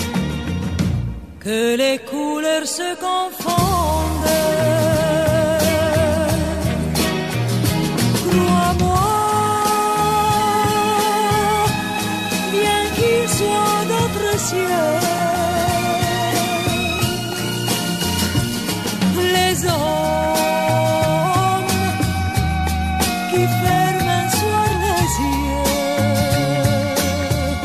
Que les couleurs se confondent. Les hommes qui ferment sur les yeux